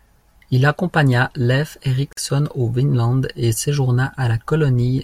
Il accompagna Leif Ericson au Vinland et séjourna à la colonie